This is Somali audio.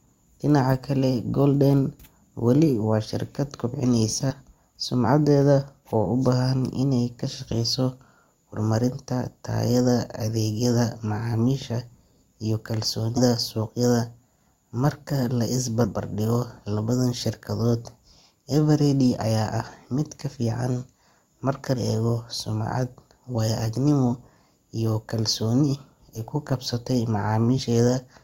Dhinaca kale, Golden weli waa shirkad kobcinaysa sumcadeeda oo u baahan inay ka shaqeyso horumarinta tayada, adeegga macaamiisha iyo kalsoonida suuqyada. Marka la is barbar dhigo labadan shirkadood, Eveready ayaa ah mid ka fiican marka eego sumcad, waayo-aragnimo, iyo kalsooni ku kasbatay macaamiisheeda